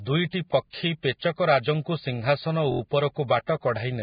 ଦୁଇଟି ପକ୍ଷୀ ପେଚକରାଜଙ୍କୁ ସିଂହାସନ ଉପରକୁ ବାଟ କଢ଼ାଇ